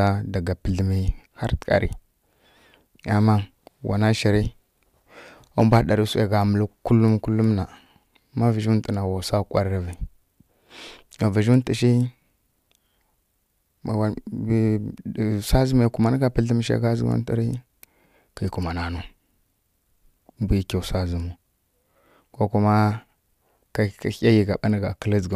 daga pǝdlǝmi har tǝghari ani wana shiri ma mbwa ɗari wse gha mǝli kullum kullum na ma vǝzjuntǝ na wa wsa kwarrǝvi wa vǝzji wtǝ shi wsa zime ku/manǝgha pǝdlǝm zje gha dzǝgha wtǝ ni kǝi kumana nau mbwi kya wsa zǝmu ko kuma kǝ ɦeygha ɓa nǝgha kǝlǝn